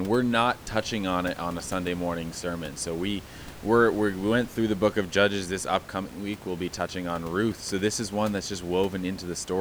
we're not touching on it on a Sunday morning sermon. So we we're, we're, we went through the book of Judges this upcoming week. We'll be touching on Ruth. So this is one that's just woven into the story